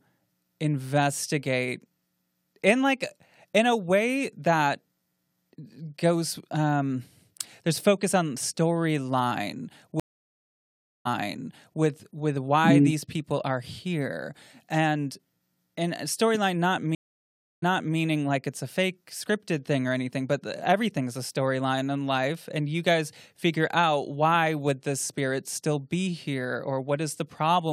investigate in like in a way that goes um there's focus on storyline with with why mm. these people are here and and storyline not meaning like it's a fake scripted thing or anything but everything's a storyline in life and you guys figure out why would this spirit still be here or what is the problem